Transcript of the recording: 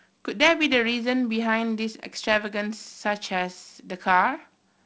could that be the reason behind this extravagance such as the car